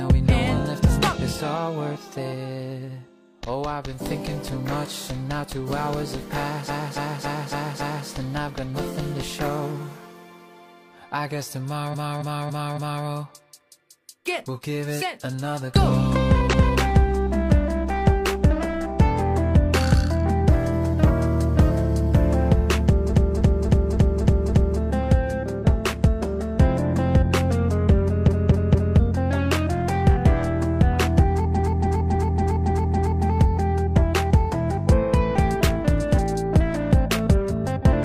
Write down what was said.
There'll be no one left to stop, it's all worth it Oh, I've been thinking too much and now two hours have passed And I've got nothing to show I guess tomorrow Get We'll give it another go. go.